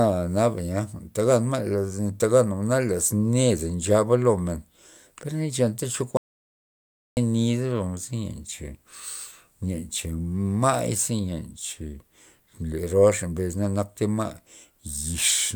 A naba nya tagan ma' laz tagan jwa'na laz ned nchaba lomen, per na nchenta chokuan yenida lomen za len che ma'y ze nya cho le roaxa mbesna na akta ma' yix